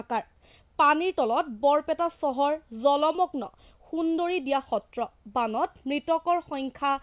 পানীৰ তলত বৰপেটা চহৰ জলমগ্ন সুন্দৰী দিয়া সত্ৰ বানত মৃতকৰ সংখ্যা